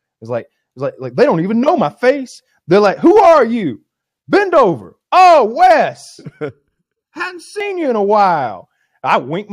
It's like it's like like they don't even know my face. They're like, "Who are you? Bend over." Oh, Wes, hadn't seen you in a while. I wink